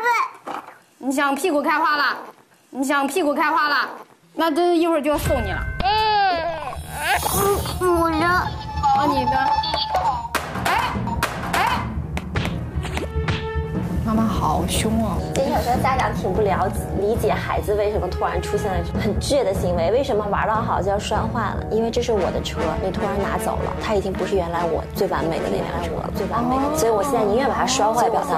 你想屁股开花了？你想屁股开花了？那这一会儿就要送你了。嗯，我扔。你的，哎哎，妈妈好凶哦。其实有时候家长挺不了解、理解孩子为什么突然出现了很倔的行为，为什么玩到好就要摔坏了？因为这是我的车，你突然拿走了，它已经不是原来我最完美的那辆车了。哦，所以我现在宁愿把它摔坏，表达